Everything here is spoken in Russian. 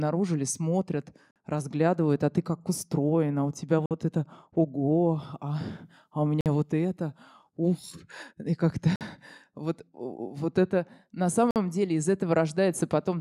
обнаружили, смотрят, разглядывают, а ты как устроена, у тебя вот это «ого», а, а у меня вот это «ух», и как-то вот, вот это на самом деле из этого рождается потом